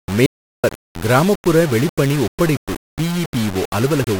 மேலும் அவர், கிராமப்புற வெளிப்பணி ஒப்படைப்பு பிஇபிஒ அலுவலக